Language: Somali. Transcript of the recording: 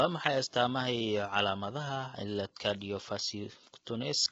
Waa maxay astaamaha iyo calaamadaha cillad Cardiofaciocutaneouska?